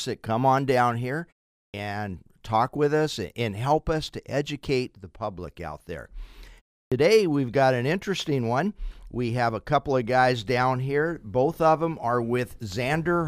that come on down here and talk with us and help us to educate the public out there. Today we've got an interesting one. We have a couple of guys down here. Both of them are with Xander